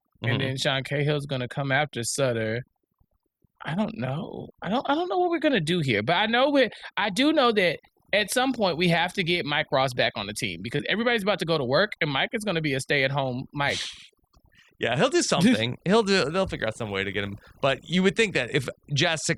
Mm-hmm. And then Sean Cahill's going to come after Sutter. I don't know. I don't. I don't know what we're gonna do here, but I know we. I do know that at some point we have to get Mike Ross back on the team because everybody's about to go to work and Mike is going to be a stay at home Mike. yeah, he'll do something. he'll do. They'll figure out some way to get him. But you would think that if Jessica,